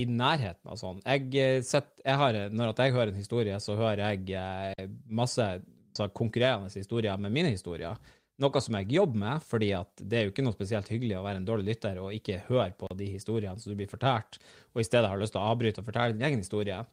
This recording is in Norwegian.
i nærheten av sånn. Jeg eh, sett, jeg har, når jeg hører en historie, så hører jeg eh, masse altså konkurrerende historier med mine historier. Noe som jeg jobber med, fordi at det er jo ikke noe spesielt hyggelig å være en dårlig lytter og ikke høre på de historiene som du blir fortalt, og i stedet har lyst til å avbryte og fortelle din egen historie.